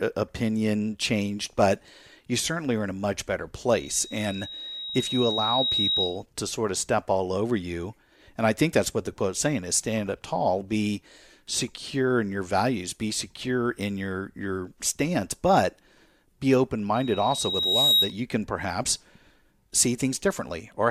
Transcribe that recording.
uh, opinion changed but you certainly are in a much better place. And if you allow people to sort of step all over you, and I think that's what the quote's saying is stand up tall, be secure in your values, be secure in your your stance, but be open minded also with love that you can perhaps see things differently or